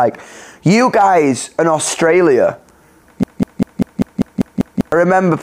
like, you guys in Australia, you remember